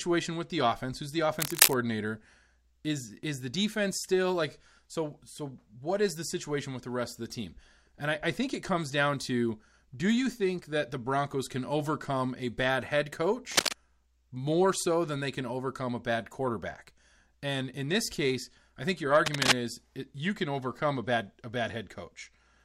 situation with the offense? Who's the offensive coordinator? Is is the defense still like so? So what is the situation with the rest of the team? And I, I think it comes down to: Do you think that the Broncos can overcome a bad head coach more so than they can overcome a bad quarterback? And in this case, I think your argument is it, you can overcome a bad a bad head coach.